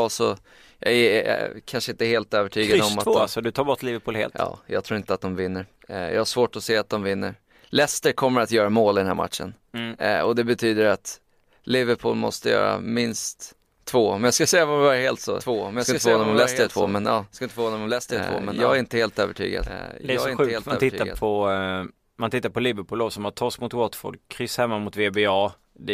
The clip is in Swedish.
så jag är, jag eh, är kanske inte helt övertygad kryss om att... Kryss 2 alltså, du tar bort Liverpool helt? Ja, jag tror inte att de vinner. Eh, jag har svårt att se att de vinner. Leicester kommer att göra mål i den här matchen. Mm. Eh, och det betyder att Liverpool måste göra minst två. Om jag ska säga vad jag är helt så, jag ska inte förvåna mig om Leicester gör två, men ja. Eh, jag är inte helt övertygad. Det är så sjukt, man tittar på, eh, man tittar på Liverpool då, som har torsk mot Watford, kryss hemma mot VBA. Det